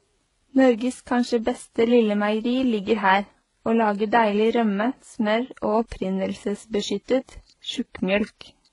Norges kanskje beste lille meieri ligger her, og lager deilig rømme, smør og opprinnelsesbeskyttet tjukkmjølk.